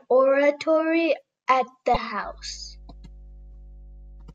oratory at the house.